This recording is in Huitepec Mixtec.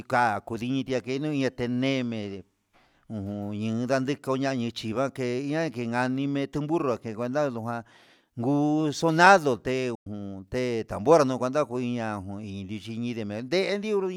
ka'a kudini ndia keno ihá teneme ujun yin daniukuña ña'a nichi va'a key lña kin nganime ten burro nikuandadnó ngua nguu sonado, te ngu te tambora na nguanda kuu iña'a najun iin yimen ndeniun